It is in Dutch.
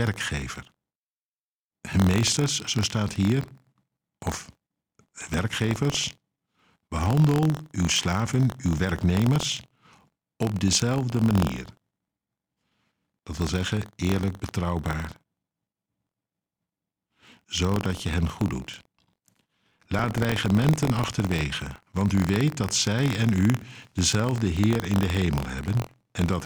werkgever. Meesters, zo staat hier, of werkgevers, behandel uw slaven, uw werknemers, op dezelfde manier. Dat wil zeggen eerlijk, betrouwbaar, zodat je hen goed doet. Laat dreigementen achterwege, want u weet dat zij en u dezelfde Heer in de hemel hebben en dat